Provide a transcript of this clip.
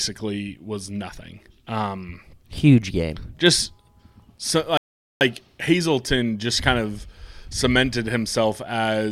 basically was nothing. Um, Huge game. Just so, like Hazelton just kind of cemented himself as